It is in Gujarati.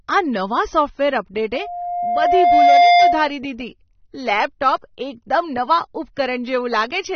આ નવા સોફ્ટવેર અપડેટે બધી ભૂલોને સુધારી દીધી. લેપટોપ એકદમ નવા ઉપકરણ જેવું લાગે